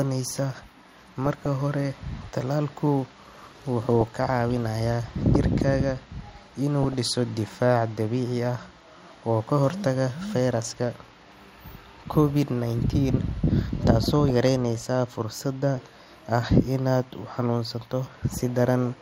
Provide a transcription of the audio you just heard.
taabanaysa. Marka hore, talalku wuxuu kaa caawinayaa jirkaaga inuu dhiso difaac dabiici ah oo ka hortaga fayraska COVID-19, taasoo yareynaysa fursadda ah inaad u xanuunsato si daran